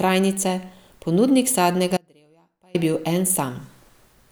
trajnice, ponudnik sadnega je bil en sam.